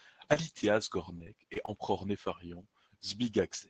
Alilteas Gornnec et Emperor Napharion Zbiagagzé.